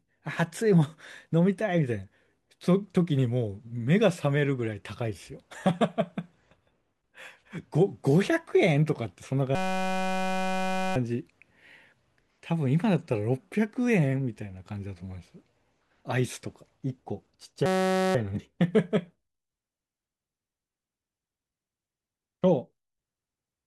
あ熱いもん 飲みたいみたいな。そ時にもう目が覚めるぐらい高いですよ。ご、500円とかってそんな感じ。多分今だったら600円みたいな感じだと思います。アイスとか。1個。ちっちゃいのに。そ